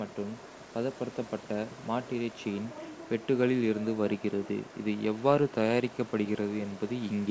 மற்றும் பதப்படுத்தப்பட்ட மாட்டிறைச்சியின் வெட்டுகளிலிருந்து வருகிறது. இது எவ்வாறு தயாரிக்கப்படுகிறது என்பது இங்கே.